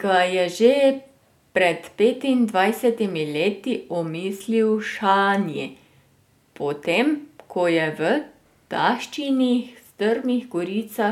ga je že pred petindvajsetimi leti omislil Šanji potem, ko je v taščinih strmih goricah